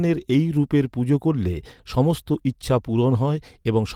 এই রূপের পূজা করলে, সমস্ত ইচ্ছা পূরণ হয় এবং